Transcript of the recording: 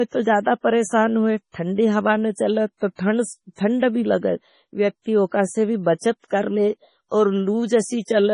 तो ज़्यादा परेशान होई। थंडी हवा न चलें तो थंड भी लगें। व्यक्ति उकासे भी बचत कर लें। और लू जसी चलें